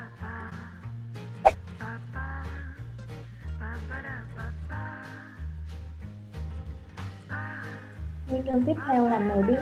Nguyên nhân tiếp theo là mèo biến